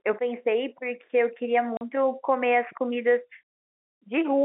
eu pensei porque eu queria muito comer as comidas de rua,